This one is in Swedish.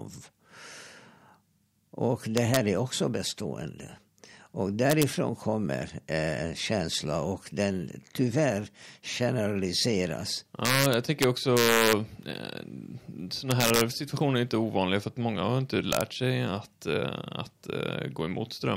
Och det här är också bestående. Och därifrån kommer eh, känsla och den tyvärr generaliseras. Ja, jag tänker också eh, sådana här situationer är inte ovanliga för att många har inte lärt sig att, eh, att eh, gå emot strömmen